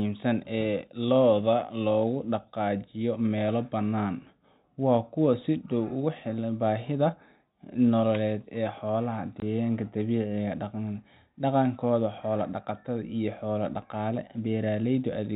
muhiimsan ee lo’da loogu dhaqaajiyo meelo bannaan, waa kuwo si dhow ugu xiran baahida nololeed ee xoolaha, deegaanka dabiiciga ah, dhaqanka xoolo-dhaqatada, iyo xeelado dhaqaale oo ay beeraleydu